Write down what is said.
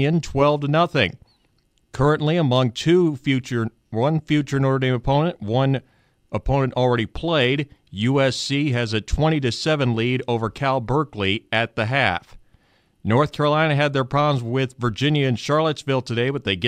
12 to nothing. Currently among two future one future Notre Dame opponent, one opponent already played, USC has a 20 to 7 lead over Cal Berkeley at the half. North Carolina had their problems with Virginia and Charlottesville today, but they get